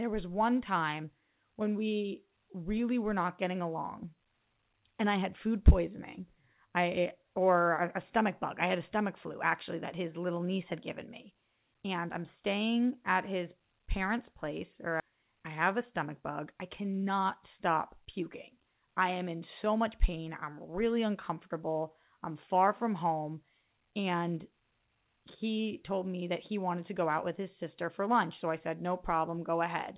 there was one time when we really were not getting along and I had food poisoning. I or a, stomach bug. I had a stomach flu actually that his little niece had given me. And I'm staying at his parents' place or at I have a stomach bug. I cannot stop puking. I am in so much pain. I'm really uncomfortable. I'm far from home and he told me that he wanted to go out with his sister for lunch. So I said, "No problem, go ahead."